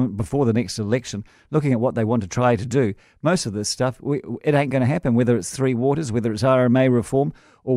before the next election, looking at what they want to try to do, most of this stuff we, it ain't going to happen. Whether it's Three Waters, whether it's RMA reform, or